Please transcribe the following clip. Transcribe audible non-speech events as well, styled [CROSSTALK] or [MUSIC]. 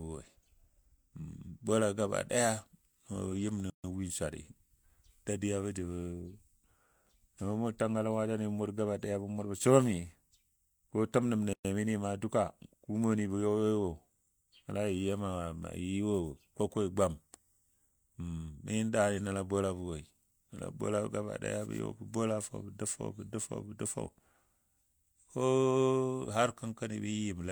woi [NOISE] bola gaba ɗaya yɨm nyo win swari dadiyabɔ jəbɔ [HESITATION] nəngɔ bə mʊr tangale wajani bə mʊr gaba daya bə subəmi ko təm nəbnemini maa duka kumoni bə yɔ yɔi wo nəngɔ nəla yɨ wo bə kokoi gwam [HESITATION] mi nən daani nəla bola bɔ woi. Nəla bola gaba ɗaya bə yɔ bə bola bə dou fou bə dou fou bə dou fou koo har kənkɔni bə yɨ yɨ